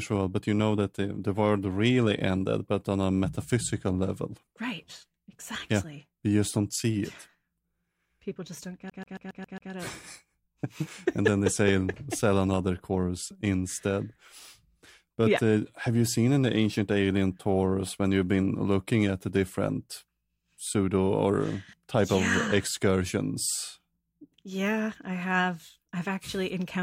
usual. But you know that the, the world really ended, but on a metaphysical level. Right. Exactly. Yeah. You just don't see it. People just don't get it. and then they say sell another course instead. But yeah. uh, have you seen in the ancient alien tours when you've been looking at the different pseudo or type yeah. of excursions? Yeah, I have. I've actually encountered